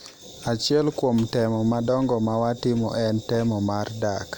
Achiel kuom temo madongo ma watimo en temo mar dak.